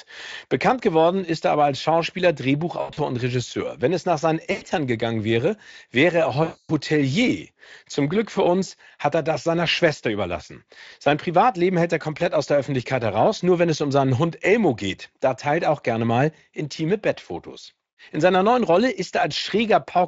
Bekannt geworden ist er aber als Schauspieler, Drehbuchautor und Regisseur. Wenn es nach seinen Eltern gegangen wäre, wäre er Hotelier. Zum Glück für uns hat er das seiner Schwester überlassen. Sein Privatleben hält er komplett aus der Öffentlichkeit heraus, nur wenn es um seinen Hund Elmo geht. Da teilt auch gerne mal intime Bettfotos. In seiner neuen Rolle ist er als schräger Pauker